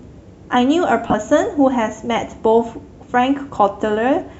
I knew a person who has met both Frank Cloutier